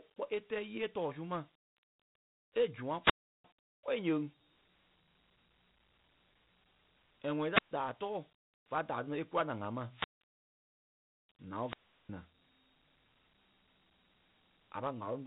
kpɔ́ e tɛɛ íyee tɔɔ su ma, e zũa kpɔ́ a yèŋ. And ŋɔni daai tɔɔ va daai nɔ e kula la ŋaa ma. Naa naa. A pai ŋ̀áloŋ